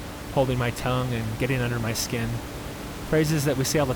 holding my tongue and getting under my skin, phrases that we see all the